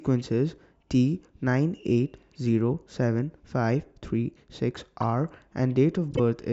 sequence IS T nine eight Zero seven five three six R and Date of birth